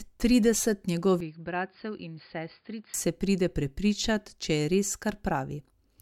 trideset njegovih bratcev in sestric se pride prepričat, če je res, kar pravi.